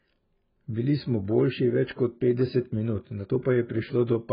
Bili smo boljši več kot petdeset minut, nato pa je prišlo do